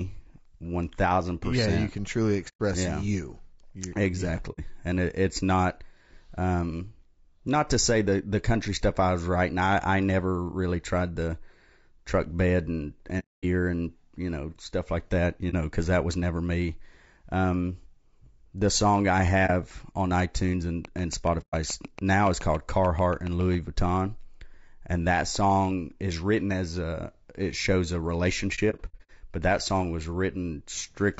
one thousand percent. Yeah, you can truly express yeah. you. You're, exactly, yeah. and it, it's not um, not to say the the country stuff I was writing. I I never really tried the truck bed and and beer and you know stuff like that. You know because that was never me. Um, the song I have on iTunes and, and Spotify now is called Carhartt and Louis Vuitton. And that song is written as a, it shows a relationship, but that song was written strictly